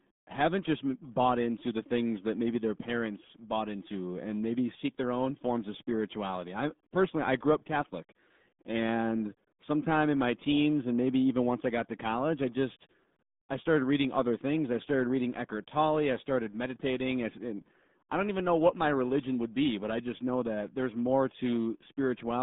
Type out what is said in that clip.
haven't just bought into the things that maybe their parents bought into and maybe seek their own forms of spirituality. I personally I grew up Catholic and sometime in my teens and maybe even once I got to college I just I started reading other things. I started reading Eckhart Tolle. I started meditating. I, and I don't even know what my religion would be, but I just know that there's more to spirituality